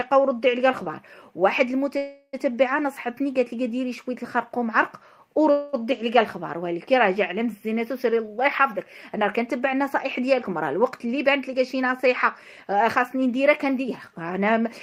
وردي عليا الخبار واحد المتتبعه نصحتني قالت لي ديري شويه الخرقوم عرق وردي عليك الخبر ولكن راه جا مزينات الزينات وسيري الله يحفظك انا راه كنتبع النصائح ديالكم راه الوقت اللي بانت لك شي نصيحه آه، خاصني نديرها كنديرها انا